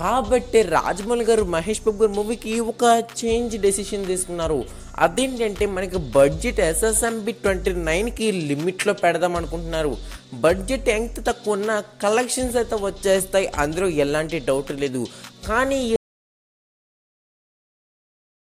కాబట్టి రాజమౌళి గారు మహేష్ బాబు గారు మూవీకి ఒక చేంజ్ డెసిషన్ తీసుకున్నారు అదేంటంటే మనకి బడ్జెట్ ఎస్ఎస్ఎంబి ట్వంటీ నైన్కి లిమిట్లో పెడదాం అనుకుంటున్నారు బడ్జెట్ ఎంత తక్కువ ఉన్న కలెక్షన్స్ అయితే వచ్చేస్తాయి అందులో ఎలాంటి డౌట్ లేదు కానీ